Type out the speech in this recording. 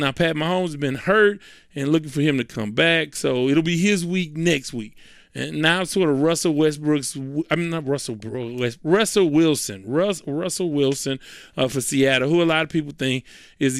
Now, Pat Mahomes has been hurt and looking for him to come back, so it'll be his week next week. And now, sort of Russell Westbrook's, I mean, not Russell, West, Russell Wilson, Russ, Russell Wilson uh, for Seattle, who a lot of people think is